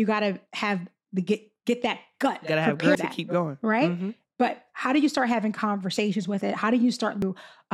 you got to have the get get that gut. Got to have grit that. To keep going, right? Mm-hmm. But how do you start having conversations with it? How do you start